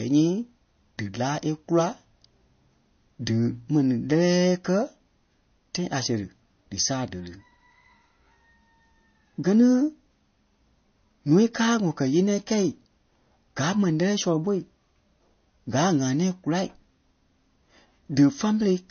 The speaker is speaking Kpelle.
gɛɛ nyii dí láa e kulâi, dí ḿɛnii lɛ́lɛɛ kɛ́ tãi a seri di sáa dí li. Gɛ́ ni nùu káa ŋɔ kɛ́ ɣeniɛi kɛ̂i, gáa mɛnii lɛ́lɛ sɔlɔ ɓô, gaa ŋa nɛ̃ɛ kulâi, dí family